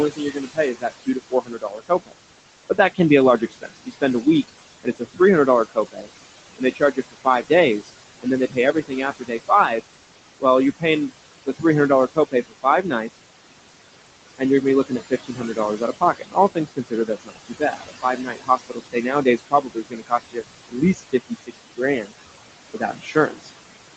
only thing you're going to pay is that two to four hundred dollar copay. But that can be a large expense. If you spend a week and it's a three hundred dollar copay, and they charge you for five days, and then they pay everything after day five, well, you're paying the three hundred dollar copay for five nights, and you're going to be looking at $1,500 out of pocket. And all things considered, that's not too bad. A five night hospital stay nowadays probably is going to cost you at least 50, 60 grand without insurance.